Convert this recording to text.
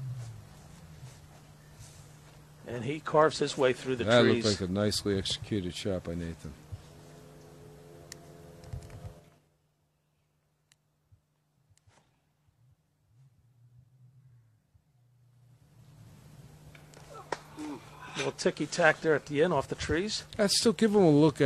And he carves his way through the that trees. That looked like a nicely executed shot by Nathan. little ticky tack there at the end off the trees. i still give him a look